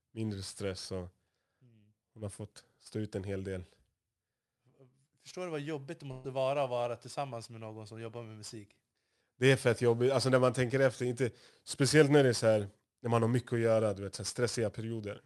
mindre stress. Och mm. hon har fått stå ut en hel del. Förstår du vad jobbigt det måste vara att vara tillsammans med någon som jobbar med musik? Det är fett jobbigt, alltså när man tänker efter. Inte, speciellt när det är så här, när man har mycket att göra, du vet, så stressiga perioder.